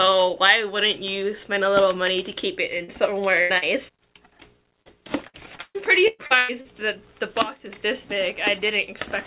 so why wouldn't you spend a little money to keep it in somewhere nice? I'm pretty surprised that the box is this big. I didn't expect